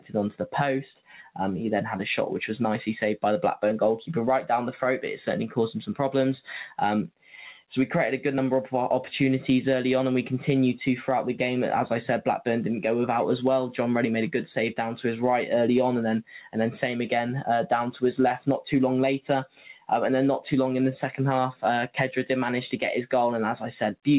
onto the post. Um, he then had a shot which was nicely saved by the Blackburn goalkeeper right down the throat, but it certainly caused him some problems. Um, so we created a good number of opportunities early on, and we continued to throughout the game. As I said, Blackburn didn't go without as well. John Ruddy made a good save down to his right early on, and then and then same again uh, down to his left. Not too long later, um, and then not too long in the second half, uh, Khadra did manage to get his goal. And as I said,